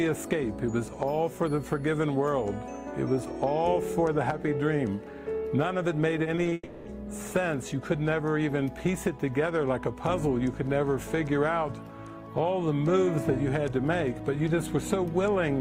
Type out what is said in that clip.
escape. It was all for the forgiven world. It was all for the happy dream. None of it made any sense. You could never even piece it together like a puzzle. You could never figure out all the moves that you had to make, but you just were so willing